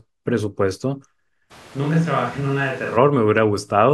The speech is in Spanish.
presupuesto. Nunca trabajé en una de terror, me hubiera gustado,